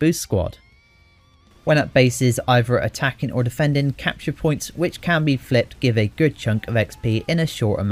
boost squad. When at bases either attacking or defending, capture points which can be flipped give a good chunk of XP in a short